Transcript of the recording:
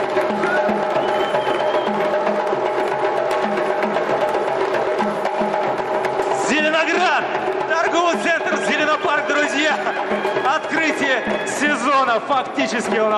Ленинград, торговый центр Зеленопарк, друзья. Открытие сезона фактически у нас